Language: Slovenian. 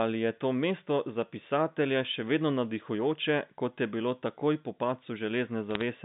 Ali je to mesto za pisatelje še vedno navdihujoče, kot je bilo takoj po padcu železne zavese?